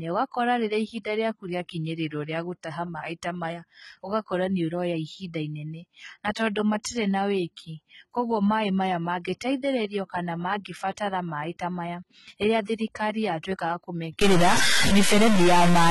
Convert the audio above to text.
ũgakora rĩrĩa ihinda rĩaku rĩakinyĩrĩrwo rĩa gũtaha maĩ ta maya, ũgakora nĩ ũroya ihinda inene, na tondũ matirĩ na wĩki, koguo maĩ maya mangĩteithĩrĩrio kana manĩbatara maĩ ta maya, rĩrĩa thirikari yatuĩka wa kũmekĩrĩra mĩberethi ya maĩ